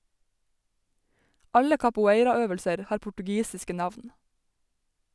Alle capoeiraøvelser har portugisiske navn.